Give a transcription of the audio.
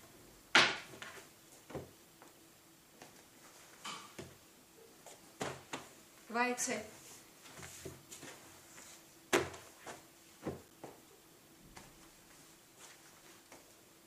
Right side